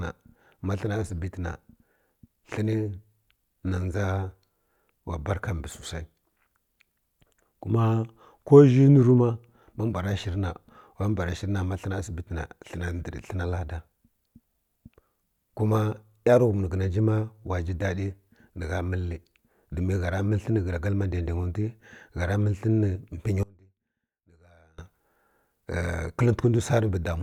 na ma hən na asibi tə na hən ni na dʒa wa barka mbi susa ko zhi nu rə ma ma mbw ra shir na ira mbru shir ma həna asibi tə na hə na ndri hə na lala kuma yanghum ni ghə na nji ma wa ji daɗi ni gha məl domin gha ra məl hən mə ghə na galma daidang ndwi gha ra məl hən ni pənya ndwi ni gha kəl tə ndwi sarə mbi damuwa